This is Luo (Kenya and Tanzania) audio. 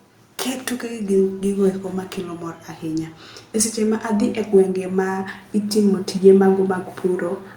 kit tukegi gin gigoeko makelo mor ahinya. E seche ma adhi e gwenge ma itimo tije mago mag puro,